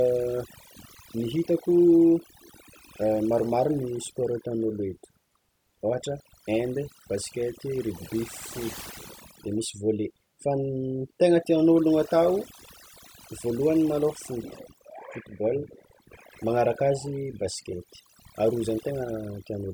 Ny hitako, maromaro ny spaoro ataon'olo eto, ôhatra: hand, baskety, rugby, foty de misy volley fa ny tiàgn'ologno atao, voalohany malôha foty, football, magnaraka azy baskety, aroa zegny tegna tiàgn'ologno